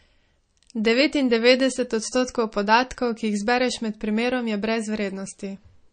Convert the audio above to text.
Devetindevetdeset odstotkov podatkov, ki jih zbereš med primerom, je brez vrednosti.